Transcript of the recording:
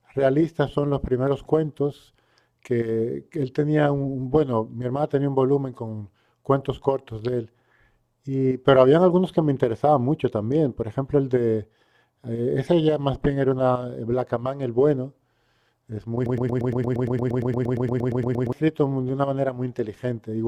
realistas son los primeros cuentos que, que él tenía un, bueno, mi hermana tenía un volumen con cuentos cortos de él, y, pero habían algunos que me interesaban mucho también, por ejemplo el de, eh, ese ya más bien era una eh, Blacamán el Bueno, es muy escrito mu- de una manera muy inteligente,